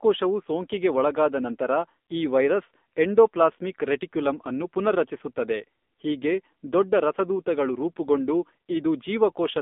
ಜೀವಕೋಶವು ಸೋಂಕಿಗೆ ಒಳಗಾದ ನಂತರ, ಈ ವೈರಸ್ ಎಂಡೋಪ್ಲಾಸ್ಮಿಕ್ ರೆಟಿಕ್ಯುಲಮ್ ಅನ್ನು ಪುನರ್ರಚಿಸುತ್ತದೆ, ಹೀಗೆ ದೊಡ್ಡ ರಸದೂತಗಳು ರೂಪಗೊಂಡು ಇದು ಜೀವಕೋಶದ